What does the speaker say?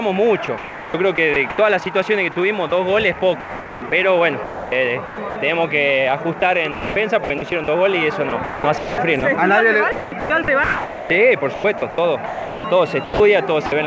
mucho. Yo creo que de todas las situaciones que tuvimos, dos goles poco, pero bueno. Eh, tenemos que ajustar en defensa porque nos hicieron dos goles y eso no, no hace sufrir. ¿no? ¿Se, estudió el rival? ¿Se estudió rival? Sí, por supuesto, todo. Todo se estudia, todo se ve en